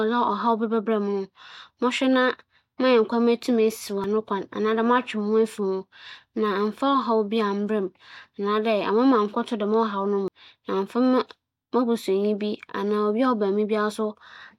na m'abͻ hͻn kͻkͻ dɛ ͻyɛ yarba o, dɛ ͻyɛ amandzehu biara o, dɛ ͻyɛ owu o, nna nkyɛ m'abͻ hͻn amandzɛɛ na hͻn abͻ hͻnho ban. Ntsi